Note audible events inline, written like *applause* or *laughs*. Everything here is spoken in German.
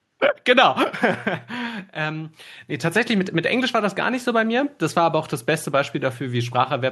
genau. *laughs* ähm, nee, tatsächlich, mit, mit Englisch war das gar nicht so bei mir. Das war aber auch das beste Beispiel dafür, wie Spracherwerb